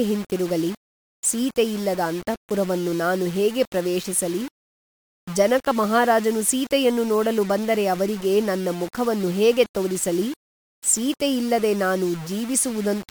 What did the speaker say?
ಹಿಂತಿರುಗಲಿ, ಸೀತೆಯಿಲ್ಲದ ಅಂತಃಪುರವನ್ನು ನಾನು ಹೇಗೆ ಪ್ರವೇಶಿಸಲಿ, ಜನಕಮಹಾರಾಜನು ಸೀತೆಯನ್ನು ನೋಡಲು ಬಂದರೆ ಅವರಿಗೆ ನನ್ನ ಮುಖವನ್ನು ಹೇಗೆ ತೋರಿಸಲಿ, ಸೀತೆಯಿಲ್ಲದೆ ನಾನು ಜೀವಿಸುವುದಂತೂ